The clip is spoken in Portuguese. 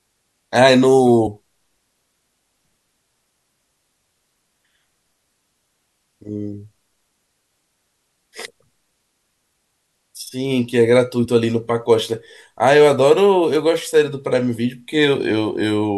Ah, é no. hum. Sim, que é gratuito ali no pacote, né? Ah, eu adoro, eu gosto de série do Prime Video porque eu, eu, eu